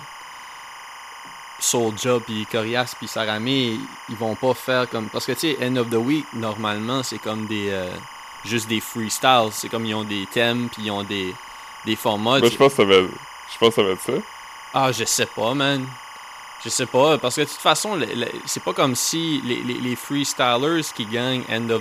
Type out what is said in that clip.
Soulja puis Corias puis Saramé, ils vont pas faire comme parce que tu sais End of the Week normalement c'est comme des euh, juste des freestyles, c'est comme ils ont des thèmes puis ils ont des des formats. je pense ça va je ça va être ça. Ah, je sais pas, man. Je sais pas parce que de toute façon c'est pas comme si les, les, les freestylers qui gagnent End of